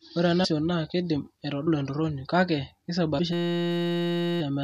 ore ena lesion naa keidim aitodolu entoroni, kake keisababisha